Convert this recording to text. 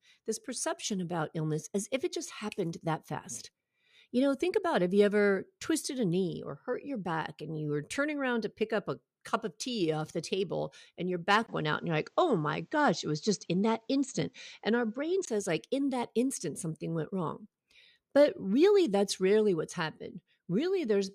this perception about illness as if it just happened that fast. You know, think about have you ever twisted a knee or hurt your back and you were turning around to pick up a cup of tea off the table and your back went out and you're like, "Oh my gosh, it was just in that instant." And our brain says like in that instant something went wrong. But really that's rarely what's happened. Really there's